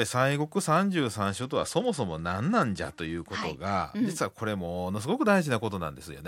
り西国三十三所とはそもそも何なんじゃということが、はいうん、実はこれものすごく大事なことなんですよ